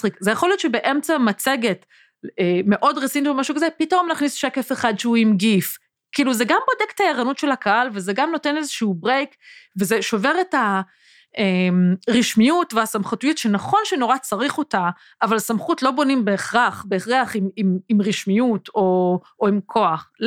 זה יכול להיות שבאמצע מצגת אה, מאוד רצינית או משהו כזה, פתאום נכניס שקף אחד שהוא עם גיף. כאילו, זה גם בודק את הערנות של הקהל, וזה גם נותן איזשהו ברייק, וזה שובר את ה... הרשמיות אמ, והסמכותיות, שנכון שנורא צריך אותה, אבל סמכות לא בונים בהכרח, בהכרח עם, עם, עם רשמיות או, או עם כוח.